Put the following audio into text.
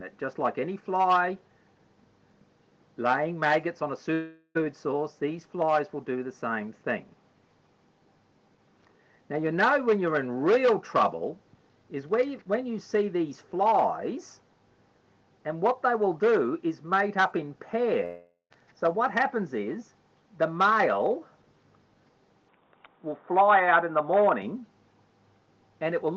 it. Just like any fly laying maggots on a suitable food source, these flies will do the same thing. Now you know when you're in real trouble is where when you see these flies, and what they will do is mate up in pairs. So what happens is the male will fly out in the morning and it will